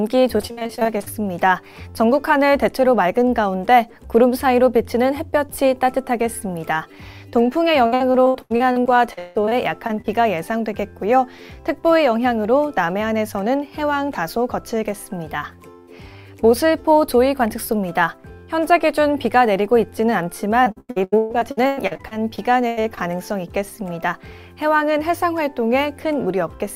감기 조심하셔야겠습니다. 전국 하늘 대체로 맑은 가운데 구름 사이로 비치는 햇볕이 따뜻하겠습니다. 동풍의 영향으로 동해안과 제주도에 약한 비가 예상되겠고요. 특보의 영향으로 남해안에서는 해왕 다소 거칠겠습니다. 모슬포 조이 관측소입니다. 현재 기준 비가 내리고 있지는 않지만 내일 오후까지는 약한 비가 내릴 가능성 있겠습니다. 해왕은 해상 활동에 큰 무리